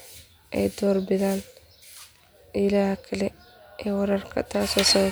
ay door bidaan ilaha kale ee wararka taasoo